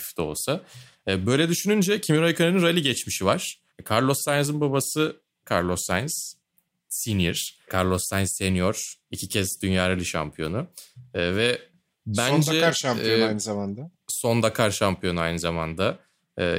hafif de olsa. E, böyle düşününce Kimi Raikkonen'in rally geçmişi var. Carlos Sainz'ın babası Carlos Sainz Senior. Carlos Sainz Senior. iki kez dünya rally şampiyonu. E, ve bence... Son Dakar şampiyonu e, aynı zamanda. Son Dakar şampiyonu aynı zamanda. E,